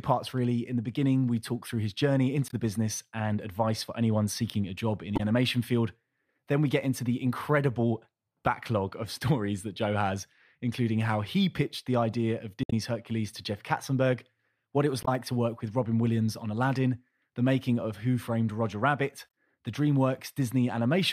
parts, really. In the beginning, we talk through his journey into the business and advice for anyone seeking a job in the animation field. Then we get into the incredible backlog of stories that Joe has, including how he pitched the idea of Disney's Hercules to Jeff Katzenberg, what it was like to work with Robin Williams on Aladdin, the making of Who Framed Roger Rabbit, the DreamWorks Disney Animation